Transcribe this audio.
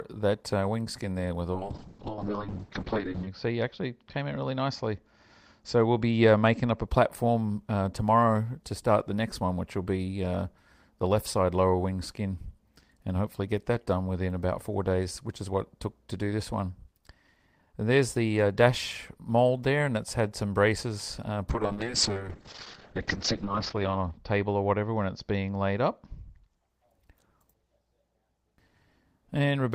that wing skin there with all all the milling completed and you can see it actually came out really nicely so we'll be uh, making up a platform uh, tomorrow to start the next one, which will be uh, the left side lower wing skin, and hopefully get that done within about four days, which is what took to do this one. And there's the uh, dash mold there, and it's had some braces uh, put on there, so it can sit nicely on a table or whatever when it's being laid up. And